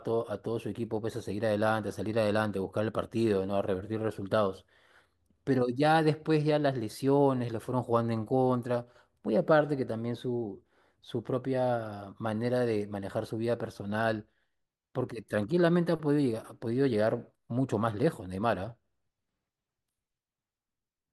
to- a todo su equipo pues, a seguir adelante, a salir adelante, a buscar el partido, ¿no? A revertir resultados. Pero ya después ya las lesiones le fueron jugando en contra, muy aparte que también su, su propia manera de manejar su vida personal, porque tranquilamente ha podido llegar, ha podido llegar mucho más lejos, Neymar, ¿ah?